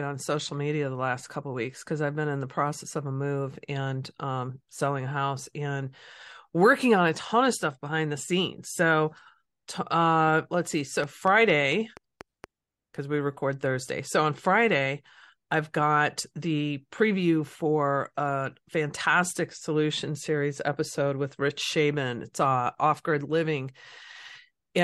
on social media the last couple weeks because I've been in the process of a move and um, selling a house and working on a ton of stuff behind the scenes. So, uh, let's see. So Friday, because we record Thursday. So on Friday, I've got the preview for a fantastic solution series episode with Rich Shaman. It's uh, off grid living,